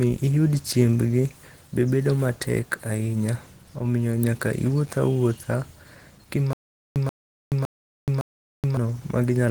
iyud chiembgi be bedo matek ahinya. Omiyo iwuoth awuotha kimanyonegi maginyalo